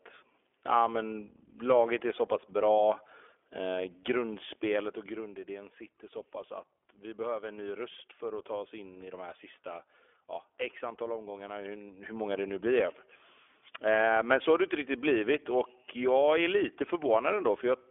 att ja, men laget är så pass bra, eh, grundspelet och grundidén sitter så pass att vi behöver en ny röst för att ta oss in i de här sista ja, x antal omgångarna, hur, hur många det nu blir. Eh, men så har det inte riktigt blivit och jag är lite förvånad ändå för jag